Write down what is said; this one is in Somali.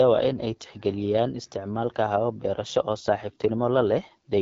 waa in ay tixgeliyaan isticmaalka habab beerasho oo saaxiibtinimo la leh